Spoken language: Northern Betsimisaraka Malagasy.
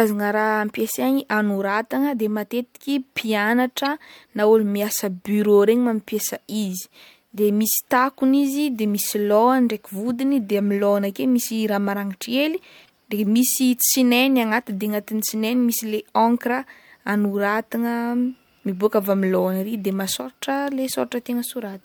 karazagna raha ampiasaigny anoratagna de matetiky mpianatra na olo miasa buro regny mampiasa izy de misy takony izy misy lôhany ndraiky vodiny de amy lôhany akeo misy raha marangitry hely de misy tsignainy agnaty de agnatin'ny tsinainy misy le encre anoratagna miboaka avy amy lôha ary de masôratra le sôratra tiagna soratana.